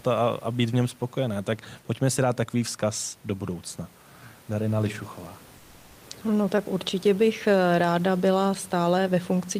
a, a být v něm spokojené, tak pojďme si dát takový vzkaz do budoucna. Darina Lišuchová. No tak určitě bych eh, ráda byla stále ve funkci